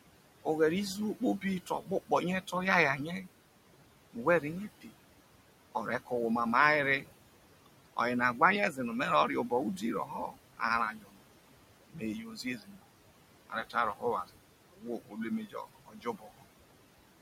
oghere izuwo kpobi okpokpo rie te o yaya rie no whe rehie the ore ke owhe omamo awere oyena wha rieze no me ro rie obo udi roho arao jo no meyou ziezi a re ta roho oware no ohwo o ruemejo ojo obo ho